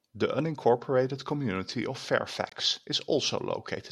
The unincorporated community of Fairfax is also located